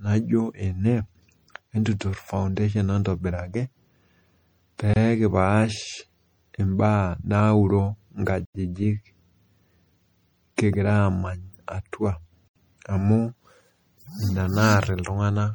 nijo ene entutur (foundation) entobiraki peekipash ibaa nauro inkajijik kigira amany atua amu inaa naar